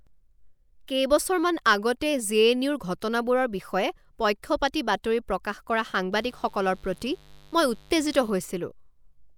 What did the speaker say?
কেইবছৰমান আগতে জেএনইউ ৰ ঘটনাবোৰৰ বিষয়ে পক্ষপাতী বাতৰি প্ৰকাশ কৰা সাংবাদিকসকলৰ প্ৰতি মই উত্তেজিত হৈছিলো।